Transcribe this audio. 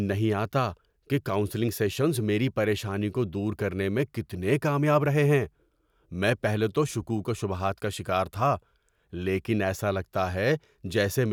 نہیں آتا کہ کونسلنگ سیشنز میری پریشانی کو دور کرنے میں کتنے کامیاب رہے ہیں۔ میں پہلے تو شکوک و شبہات کا شکار تھا، لیکن ایسا لگتا ہے جیسے